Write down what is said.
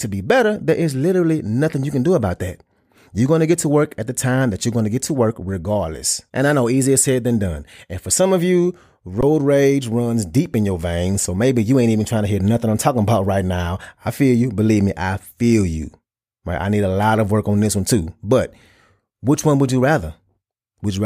to be better, there is literally nothing you can do about that. You're going to get to work at the time that you're going to get to work regardless. And I know easier said than done. And for some of you, road rage runs deep in your veins. So maybe you ain't even trying to hear nothing I'm talking about right now. I feel you. Believe me, I feel you. Right. I need a lot of work on this one too. But which one would you rather? Would you